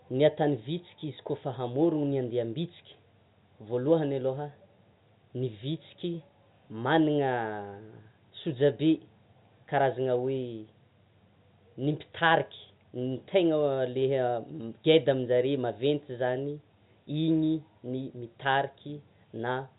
Ny ataon'ny vitsiky izy koa fa hamorona ny andiam-bitsika, voalohany aloha, ny vitsiky manana sojabe karazana hoe: ny mpitarika ny tegna le geda aminjare, maventy zany, iny no mitariky na